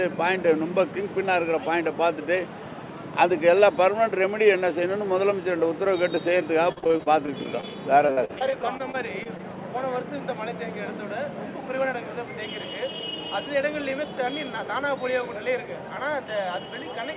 point ரொம்ப king பின்னாக இருக்கிற பாயிண்ட்டை பார்த்துட்டு அதுக்கு எல்லா பர்மனெண்ட் ரெமெடி என்ன செய்யணும்னு முதலமைச்சர் உத்தரவு கேட்டு செய்யறதுக்காக போய் பார்த்துக்கிட்டு இருக்கோம் வேற ஏதாவது போன வருஷம் இந்த மழை தேங்கிய இடத்தோட ரொம்ப குறைவான இடங்கள் தேங்கியிருக்கு அது இடங்கள்லையுமே தண்ணி தானாக பொழியக்கூடிய நிலை இருக்குது ஆனால் அந்த அது வெளியே கனெக்ட்